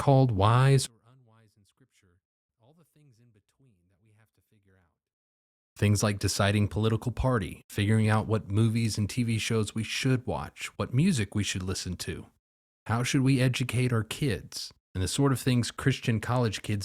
called wise or unwise in Scripture, all the things in between that we have to figure out. Things like deciding political party, figuring out what movies and TV shows we should watch, what music we should listen to, how should we educate our kids, and the sort of things Christian college kids